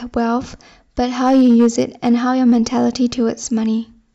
wealth but how you use it and how your mentality towards money